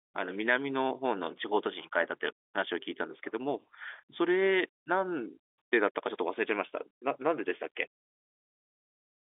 あの、南の方の地方都市に行かれたという話を聞いたんですけども、それ、なんでだったかちょっと忘れちゃいました。な、なんででしたっけ